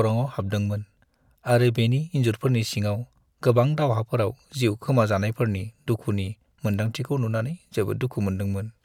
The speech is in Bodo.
खरंआव हाबदोंमोन आरो बेनि इन्जुरफोरनि सिङाव गोबां दावहाफोराव जिउ खोमाजानायफोरनि दुखुनि मोनदांथिखौ नुनानै जोबोद दुखु मोनदोंमोन।